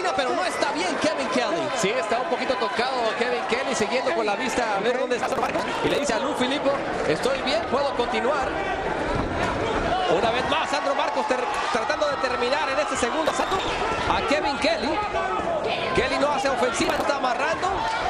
pero no está bien Kevin Kelly. Sí, está un poquito tocado Kevin Kelly siguiendo con la vista a ver dónde está Sandro Marcos y le dice a Lu Filippo, estoy bien, puedo continuar. Una vez más, Sandro Marcos tratando de terminar en este segundo asalto a Kevin Kelly. Kelly no hace ofensiva, no está amarrando.